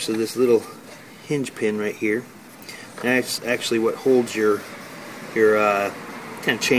actually this little hinge pin right here. That's actually what holds your your uh, kind of chain